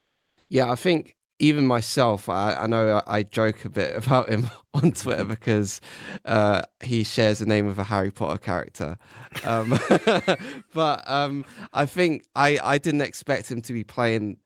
Yeah, I think even myself, I, I know I, joke a bit about him on Twitter mm. because uh, he shares the name of a Harry Potter character. Um, but um, I think I, I didn't expect him to be playing